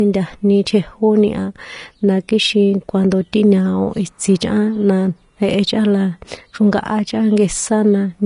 chjasintajni tjejóni a, na kixin cuando ti ñao̱ itsi chꞌán na, jehe chꞌán la chronkaha chꞌán nkesán na